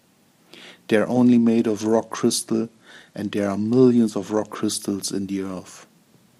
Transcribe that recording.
They're only made of rock crystal, and there are millions of rock crystals in the earth.